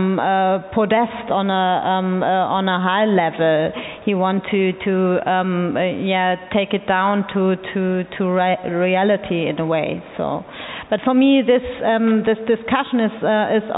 a podest on a um, uh, on a high level. He want to to um, uh, yeah take it down to to to re reality in a way. So, but for me this um, this discussion is uh, is